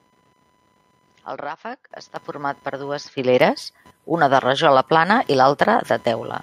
El ràfec està format per dues fileres, una de rajola plana i l'altra de teula.